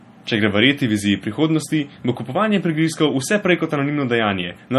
Če gre verjeti viziji prihodnosti, bo kupovanje prigrizkov vse prej kot anonimno dejanje,